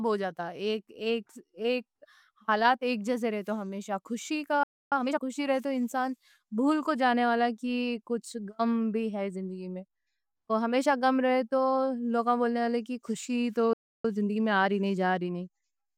ہو جاتا۔ حالات ایک جیسے رہتو، ہمیشہ ہمیشہ خوشی رہتو، انسان بھول کو جانے والا کی کچھ غم بھی ہے زندگی میں۔ ہمیشہ غم رہتو، لوگاں بولنے والے کی خوشی تو زندگی میں آ رہی نہیں، جا رہی نہیں۔